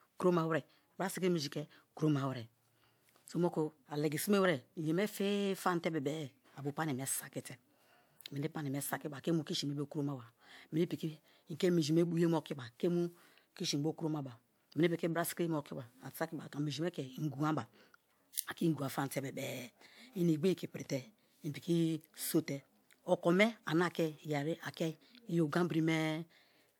kuroma were, bra sikiri minji ke kuroma were, so moku a legisime were i ye me fi-ii fam te bebe e a bo pani me sakite a meni panime sakiba ke mu kitchen bo kuromawa meni piki i ke minji me bu yeme okiba ke mu kitchen bo kuromawa, meni piki brasukiri ye me okiba a sakiba te minji me ke inguwaba a ke inguwa famate bebe e i igbigi ke ipirite i piki so te okome ana ke yeri ake i oganbiri me